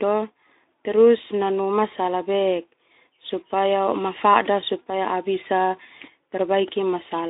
do nanu masalah bek supaya mafada supaya au bisa perbaiki masalah